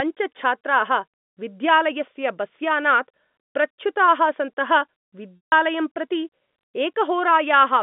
पञ्च छात्राः विद्यालयस्य बस्यानात् प्रच्युताः सन्तः विद्यालयं प्रति एकहोरायाः